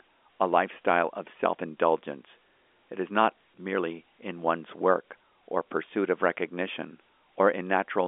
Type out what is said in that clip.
a lifestyle of self indulgence. It is not merely in one's work, or pursuit of recognition, or in natural